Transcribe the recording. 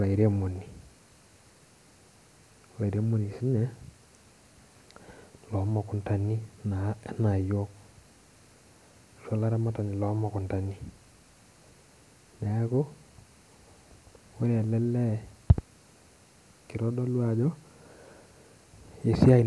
olairemoni. olairemoni sii ninye loo mukuntani anaa iyiook, ashu olaramatani loo mukuntani. neeku ore ele lee. kitodolu ajo esiai